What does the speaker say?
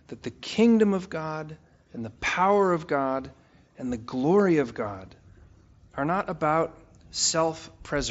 that the kingdom of God and the power of God and the glory of God are not about self